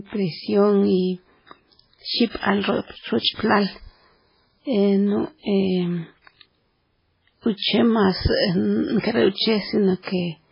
presion i xib'al rochb'laal uche' mas nkare' uche' sino